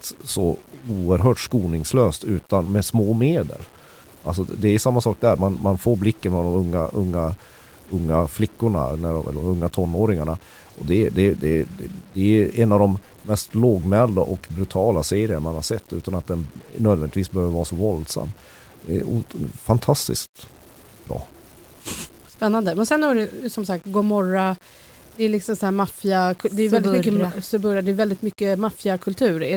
så oerhört skoningslöst utan med små medel. Alltså det är samma sak där, man, man får blicken av de unga, unga, unga flickorna, när de, eller unga tonåringarna. Och det, det, det, det, det är en av de mest lågmälda och brutala serier man har sett utan att den nödvändigtvis behöver vara så våldsam. Det är fantastiskt bra. Spännande, men sen har du som sagt Gomorra, det är liksom så här maffia, det är väldigt mycket, suburra, det är väldigt mycket maffiakultur. Är